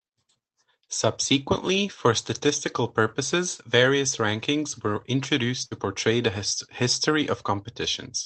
Subsequently, for statistical purposes, various rankings were introduced to portray the history of competitions.